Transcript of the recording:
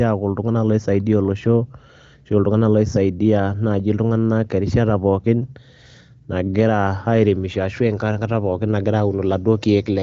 aaku iltung'anak loisaidia olosho ashu iltung'anak loisaidia naaji iltung'anak erishata pookin nagira airemisho ashu enkai kata pookin nagira aun iladuo keek